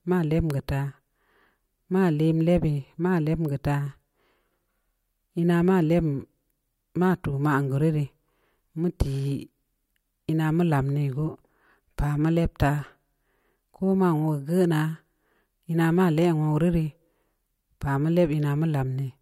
maa lebm geu taa, maa lemn lebi? Maa labn geu taa, inaa maa lebm maa tuu man geu kuri rii, mu tii inaa mu lam deu gu, pah mu leb taa, maaa wogu geu naa, inaa maa len wogu ruu rii, pah mu lebl inaa mu lam dii,